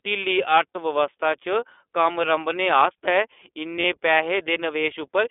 ढिल्ली अर्थ-व्यवस्था च कम्म रंभने आस्तै इन्ने पैहें दे निवेश उप्पर